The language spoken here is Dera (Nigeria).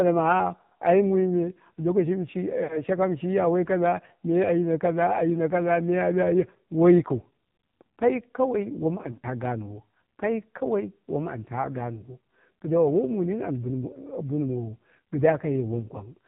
ɓala ma ai mui me lokoshe shakam shi ya woiyi me a yino kaza ayino kaza, a yino kaza me me woi yi kiu, kai ka wai wom an taa gaanwo kai kai kawai wom an taa gaanwo kɨduwo woi mu nini an bun mowok kɨdda ka ye wom gwang